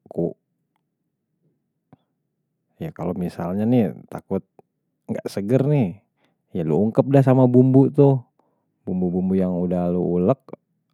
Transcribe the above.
beku ya kalau misalnya nih takut nggak seger nih ya lu ungkep dah sama bumbu tuh bumbu-bumbu yang udah lu ulek